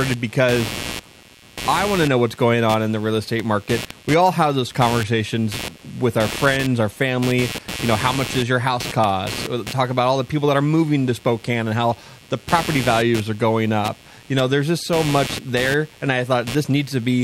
because I want to know what's going on in the real estate market. We all have those conversations with our friends, our family. You know, how much does your house cost? Uh, talk about all the people that are moving to Spokane and how the property values are going up. You know, there's just so much there. And I thought this needs to be